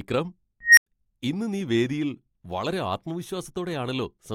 വിക്രം! ഇന്ന് നീ വേദിയിൽ വളരെ ആത്മവിശ്വാസത്തോടെയാണല്ലോ